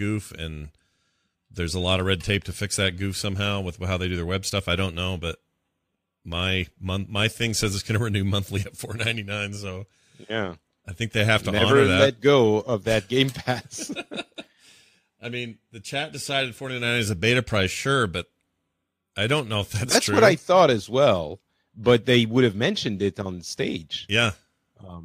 goof, and there's a lot of red tape to fix that goof somehow with how they do their web stuff. I don't know, but my month my thing says it's going to renew monthly at four ninety nine. So yeah. I think they have to never let go of that Game Pass. I mean, the chat decided 49 is a beta price, sure, but I don't know if that's, that's true. what I thought as well. But they would have mentioned it on stage. Yeah. Um,